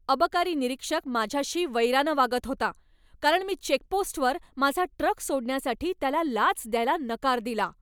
अबकारी निरीक्षक माझ्याशी वैराने वागत होता, कारण मी चेकपोस्टवर माझा ट्रक सोडण्यासाठी त्याला लाच द्यायला नकार दिला.